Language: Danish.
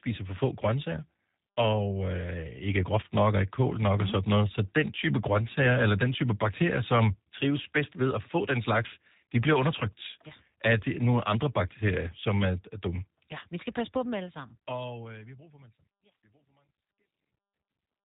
spiser for få grøntsager og øh, ikke er groft nok, og ikke kål nok, mm. og sådan noget. Så den type grøntsager, eller den type bakterier, som trives bedst ved at få den slags, de bliver undertrykt ja. af de, nogle andre bakterier, som er, er dumme. Ja, vi skal passe på dem alle sammen. Og øh, vi har brug for dem alle sammen. Ja. Vi har brug for mange forskellige af de her.